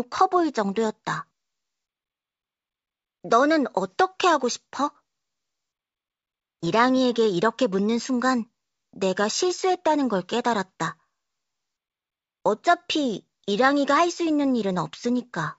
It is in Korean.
커 보일 정도였다. 너는 어떻게 하고 싶어? 이랑이에게 이렇게 묻는 순간 내가 실수했다는 걸 깨달았다. 어차피 이랑이가 할 수 있는 일은 없으니까.